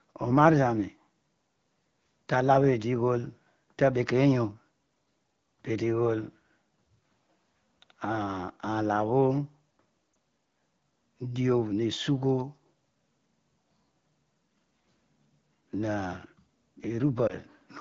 unaar zani talabho eedi ughol tabekey pedi ghool alabhodiabh nesugh erubal